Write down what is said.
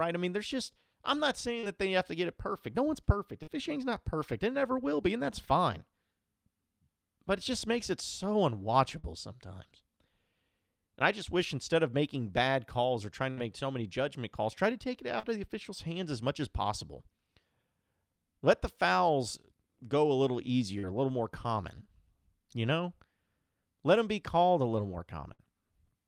right. I mean, there's just, I'm not saying that they have to get it perfect. No one's perfect. The fishing's not perfect. It never will be, and that's fine. But it just makes it so unwatchable sometimes. And I just wish instead of making bad calls or trying to make so many judgment calls, try to take it out of the officials' hands as much as possible. Let the fouls go a little easier, a little more common. You know? Let them be called a little more common